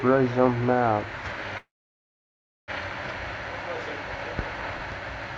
bro jump map.